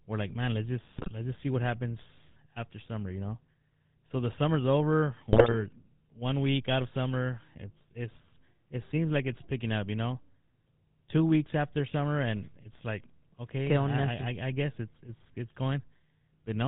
we're like, man, let's just let's just see what happens after summer, you know. So the summer's over. We're one week out of summer. It's it's it seems like it's picking up, you know. Two weeks after summer, and it's like okay, I, I, I guess it's it's it's going but no,